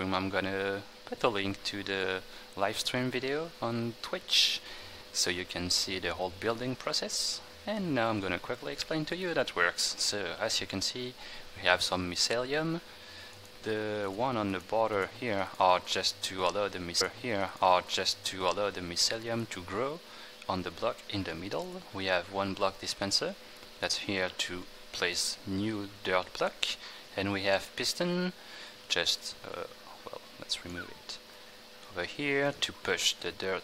room, I'm gonna put a link to the live stream video on Twitch, so you can see the whole building process. And now I'm gonna quickly explain to you how that works. So as you can see, we have some mycelium, the one on the border here are just to allow the mycelium to grow on the block in the middle. We have one block dispenser that's here to place new dirt block and we have piston just, uh, well, let's remove it. Over here to push the dirt